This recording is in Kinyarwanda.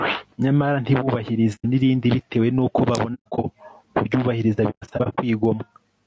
nyamara ntibubahirize n'irindi bitewe n'uko babona ko kuryubahiriza bibasaba kwigomwa